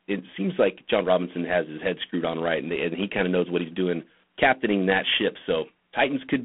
it seems like Jon Robinson has his head screwed on right, and, they, and he kind of knows what he's doing, captaining that ship. So Titans could